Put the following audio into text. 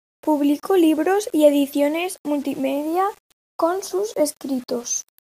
Público libros y ediciones multimedia con sus escritos.